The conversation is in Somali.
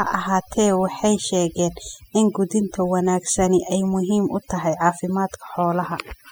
ha ahaatee, waxay sheegeen in quudinta wanaagsani ay muhiim u tahay caafimaadka xoolaha.